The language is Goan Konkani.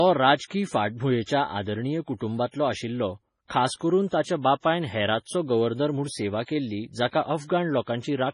तो राजकी फाटभूंयेच्या आदरणीय कुटुंबांतलो आशिल्लो, खास करून ताच्या बापायन हेरातचो गव्हर्नर म्हणून सेवा केल्ली जाका अफगाण लोकांची